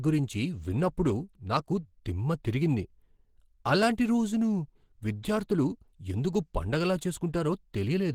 గురించి విన్నప్పుడు నాకు దిమ్మ తిరిగింది, అలాంటి రోజును విద్యార్థులు ఎందుకు పండగలా చేస్కుంటారో తెలియలేదు.